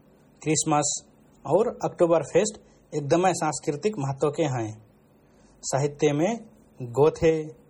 क्रिसमस और अक्टोबरफेस्ट एकदमए सांस्कृतिक महत्वके हएँ । साहित्यमे गोथे,